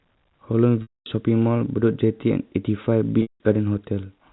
Holland Shopping Mall Bedok Jetty and eighty five Beach Garden Hotel